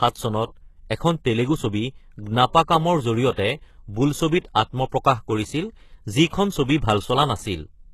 চনত এখন তেলেগু ছবি গ্নাপাকাম-ৰ জৰিয়তে বোলছবিত আত্মপ্ৰকাশ কৰিছিল, যিখন ছবি ভাল চলা নাছিল।